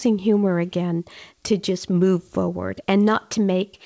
humor again to just move forward and not to make